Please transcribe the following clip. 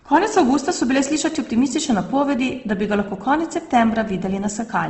Konec avgusta so bile slišati optimistične napovedi, da bi ga lahko konec septembra videli na skakalnicah.